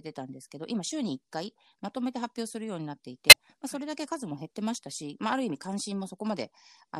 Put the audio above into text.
てたんですけど、今、週に1回、まとめて発表するようになっていて、まあ、それだけ数も減ってましたし、まあ、ある意味、関心もそこまであ